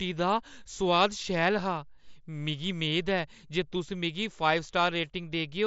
दा सोआद शैल हा, मिगी मेद ऐ जे तुस मिगी पंज-स्टार रेटिंग देगेओ।